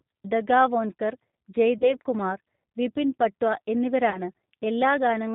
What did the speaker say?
ദഗാവോൻകർ, ജയ്ദേവ് കുമാർ, വിപിൻ പട്വ എന്നിവരാണ് എല്ലാ